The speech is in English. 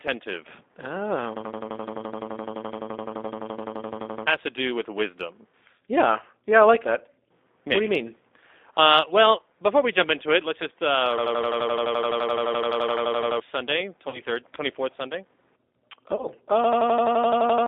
Attentive. Oh, has to do with wisdom. Yeah. Yeah, I like that. Maybe. What do you mean? Uh, well, before we jump into it, let's just uh, Sunday, twenty third, twenty fourth Sunday? Oh, uh,